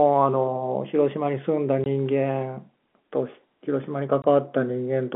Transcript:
もあの広島に住んだ人間とし、広島に関わった人間